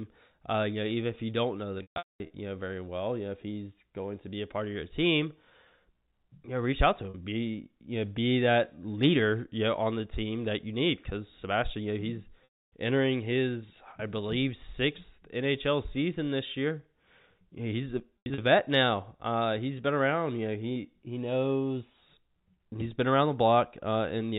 Uh, you know, even if you don't know the guy, you know, very well, you know, if he's going to be a part of your team, you know, reach out to him. Be you know, be that leader you know, on the team that you need because Sebastian, you know, he's entering his, I believe, sixth NHL season this year. he's a, he's a vet now. Uh, he's been around. You know, he he knows. He's been around the block, uh, and you